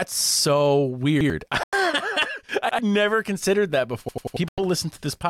so weird. I had never considered that before, but people listen to this